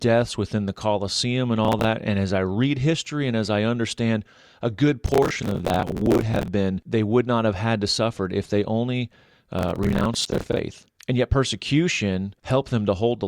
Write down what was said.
deaths within the Colosseum and all that. And as I read history and as I understand, a good portion of that would have been, they would not have had to suffer if they only uh, renounced their faith. And yet, persecution helped them to hold the